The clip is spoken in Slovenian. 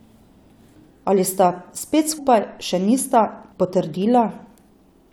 Ali sta spet skupaj, še nista potrdila.